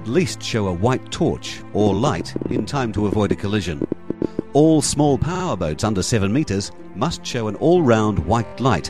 at least show a white torch or light in time to avoid a collision. All small powerboats under 7 metres must show an all-round white light